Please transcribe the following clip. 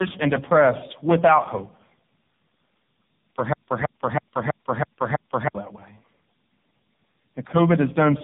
and depressed without hope. Perhaps that way. COVID has done so